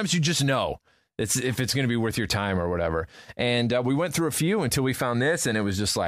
you just know it's if it's going to be worth your time or whatever. And uh, we went through a few until we found this, and it was just